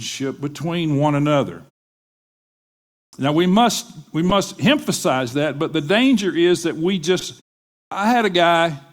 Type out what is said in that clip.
between one another. Now we must we must emphasize that, but the danger is that we just I had a guy